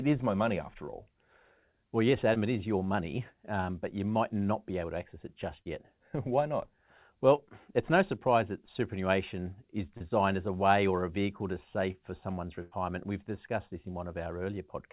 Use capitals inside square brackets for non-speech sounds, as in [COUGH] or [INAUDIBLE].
is my money after all. Well, yes, Adam, it is your money, um, but you might not be able to access it just yet. [LAUGHS] Why not? Well, it's no surprise that superannuation is designed as a way or a vehicle to save for someone's retirement. We've discussed this in one of our earlier